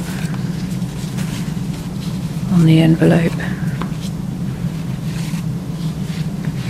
on the envelope.